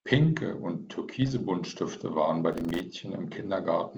Pinke und türkise Buntstifte waren bei den Mädchen im Kindergarten